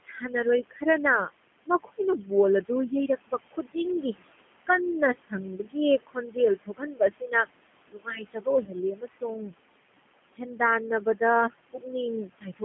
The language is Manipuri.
ꯁꯥꯟꯅꯔꯣꯏ ꯈꯔꯅ ꯃꯈꯣꯏꯅ ꯕꯣꯜ ꯑꯗꯨ ꯌꯩꯔꯛꯄ ꯈꯨꯗꯤꯡꯒꯤ ꯀꯟꯅ ꯁꯪꯕꯒꯤ ꯈꯣꯟꯖꯦꯜ ꯊꯣꯛꯍꯟꯕ ꯑꯁꯤꯅ ꯅꯨꯡꯉꯥꯏꯇꯕ ꯑꯣꯏꯍꯜꯂꯤ ꯑꯃꯁꯨꯡ ꯍꯦꯟꯗꯥꯟꯅꯕꯗ ꯄꯨꯛꯅꯤꯡ